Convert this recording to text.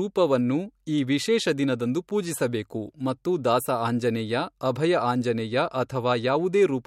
ರೂಪವನ್ನು, ಈ ವಿಶೇಷ ದಿನದಂದು ಪೂಜಿಸಬೇಕು ಮತ್ತು ದಾಸ ಆಂಜನೇಯ, ಅಭಯ ಆಂಜನೇಯ ಅಥವಾ ಯಾವುದೇ